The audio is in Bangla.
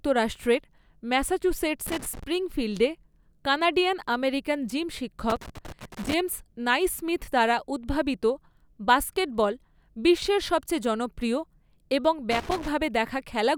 যুক্তরাষ্ট্রের ম্যাসাচুসেটসের স্প্রিংফিল্ডে, কানাডিয়ান আমেরিকান জিম শিক্ষক জেমস নাইসমিথ দ্বারা উদ্ভাবিত বাস্কেটবল বিশ্বের সবচেয়ে জনপ্রিয় এবং ব্যাপকভাবে দেখা খেলাগুলির